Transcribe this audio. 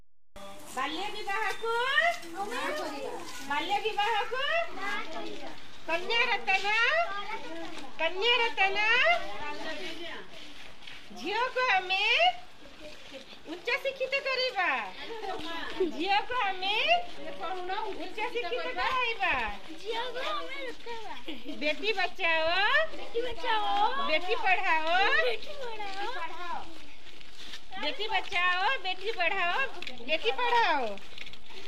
बाल्य विवाह को बाल्य विवाह को कन्या रतन कन्या रतन झील को आम उच्च शिक्षित करवा झील को आम उच्च शिक्षित कराइबा बेटी बचाओ बेटी पढ़ाओ बेटी बचाओ बेटी पढ़ाओ बेटी पढ़ाओ